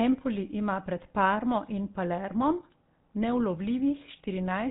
Empoli ima pred Parmo in Palermom neulovljivih štirinajst